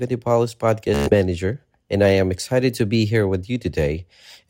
DiPaolo's podcast manager, and I am excited to be here with you today